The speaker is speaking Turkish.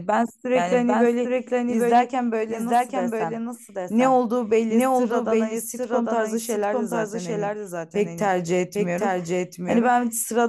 Yani ben sürekli hani böyle izlerken böyle nasıl desem ne olduğu belli sıradan hani sitcom tarzı şeyler de zaten hani pek tercih etmiyorum.